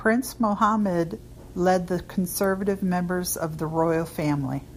Prince Muhammad led the conservative members of the royal family.